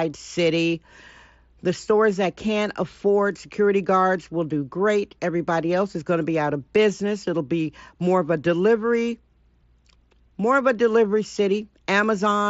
city. The stores that can't afford security guards will do great. Everybody else is going to be out of business. It'll be more of a delivery, more of a delivery city. Amazon